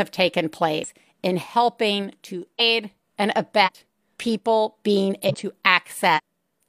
have taken place in helping to aid and abet people being to access